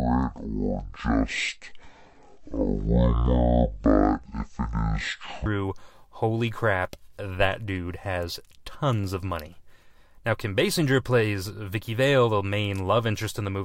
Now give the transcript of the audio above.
or just a rumor, but if it is true, holy crap, that dude has tons of money. Now, Kim Basinger plays Vicki Vale, the main love interest in the movie.